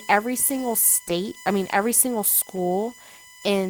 every single state, I mean every single school in